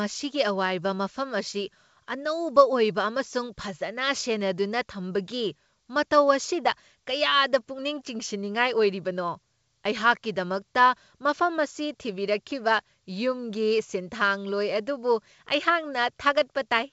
ꯃꯁꯤꯒꯤ ꯑꯋꯥꯏꯕ ꯃꯐꯝ ꯑꯁꯤ ꯑꯅꯧꯕ ꯑꯣꯏꯕ ꯑꯃꯁꯨꯡ ꯐꯖꯅ ꯁꯦꯟꯅꯗꯨꯅ ꯊꯝꯕꯒꯤ ꯃꯇꯧ ꯑꯁꯤꯗ ꯀꯌꯥꯗ ꯄꯨꯛꯅꯤꯡ ꯆꯤꯡꯁꯤꯟꯅꯤꯡꯉꯥꯏ ꯑꯣꯏꯔꯤꯕꯅꯣ ! ꯑꯩꯍꯥꯛꯀꯤꯗꯃꯛꯇ ꯃꯐꯝ ꯑꯁꯤ ꯊꯤꯕꯤꯔꯛꯈꯤꯕ ꯌꯨꯝꯒꯤ ꯁꯤꯟꯊꯥꯡꯂꯣꯏ ꯑꯗꯨꯕꯨ ꯑꯩꯍꯥꯛꯅ ꯊꯥꯒꯠꯄ ꯇꯥꯏ ꯫